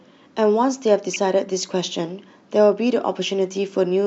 and once they have decided this question there will be the opportunity for new